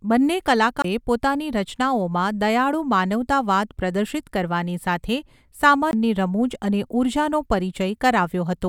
બંને કલાકારોએ પોતાની રચનાઓમાં દયાળુ માનવતાવાદ પ્રદર્શિત કરવાની સાથે સામાન્ય જીવનની રમૂજ અને ઊર્જાનો પરિચય કરાવ્યો હતો.